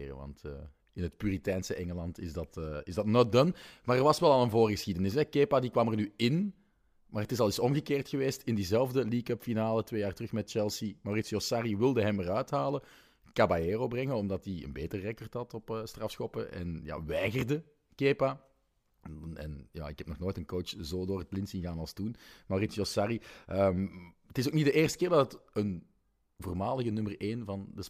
want in het Puriteinse Engeland is dat, eh, is dat not done. Maar er was wel al een voorgeschiedenis. Hè? Kepa die kwam er nu in, maar het is al eens omgekeerd geweest. In diezelfde League Cup finale twee jaar terug met Chelsea. Maurizio Sarri wilde hem eruit halen. Caballero brengen, omdat hij een beter record had op eh, strafschoppen. En ja, weigerde Kepa. En, en, ja, ik heb nog nooit een coach zo door het lint zien gaan als toen. Maurizio Sarri. Ehm, het is ook niet de eerste keer dat het een voormalige nummer 1 van de